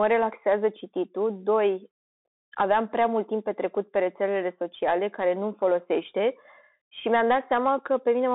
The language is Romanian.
mă relaxează cititul. Doi, aveam prea mult timp petrecut pe rețelele sociale care nu-mi folosește și mi-am dat seama că pe mine mă